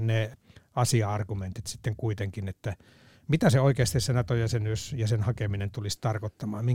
ne asia-argumentit sitten kuitenkin, että mitä se oikeasti se NATO-jäsenyys ja sen hakeminen tulisi tarkoittamaan,